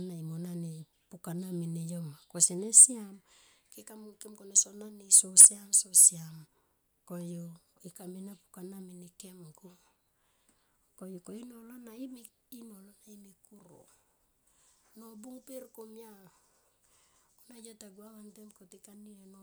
anama i mo nane pukana mene yo nama kosene siam ke kamungkone ke mungkone sonani so siam, so siam koyu ikame pukana me ne kem koyu ko nolo i me kuro nobung per komia kona yotagua vantem kotik ani o